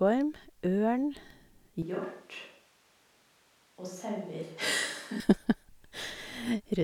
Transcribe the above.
hoggorm, ørn, hjort og sauer